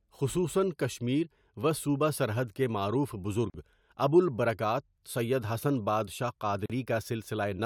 خصوصاً کشمیر و صوبہ سرحد کے معروف بزرگ ابوالبرکات سید حسن بادشاہ قادری کا سلسلۂ